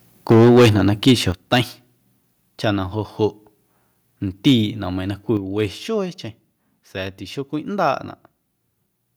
cwiwenaꞌ naquiiꞌ xjoteiⁿ chaꞌ na joꞌ joꞌ ndiiꞌnaꞌ meiiⁿ na cwiwexueecheⁿ sa̱a̱ tixocwiꞌndaaꞌnaꞌ.